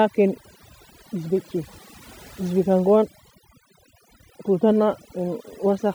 talakin ezpachi ezpie kan gon toue tana en وسخ